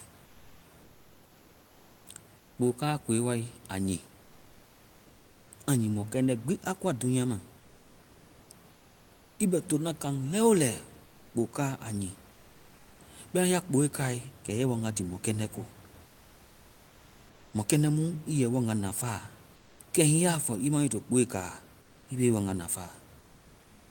Kpoka koe wae, a nyii. Aa nyii mɔkɛndɛ́ gbi a koa dunya ma. Ii bɛ tona kaŋ lɛolɛi, kpoka, a nyii. Bɛma ya kpoe kaae, kɛ ya i waŋa tii mɔkɛndɛ́ ko. Mɔkɛndɛ́ mu, i yɛ i waŋga nafaa. Kɛ hiŋi ya fɔ i ma wo ii to kpoe ka, i be i waŋga nafa.